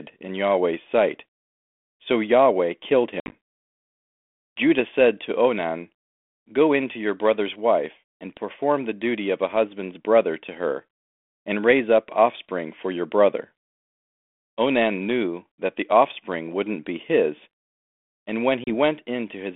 in Yahweh's sight, so Yahweh killed him. Judah said to Onan, Go in to your brother's wife, and perform the duty of a husband's brother to her, and raise up offspring for your brother. Onan knew that the offspring wouldn't be his, and when he went in to his